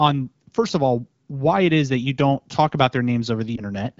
on first of all why it is that you don't talk about their names over the internet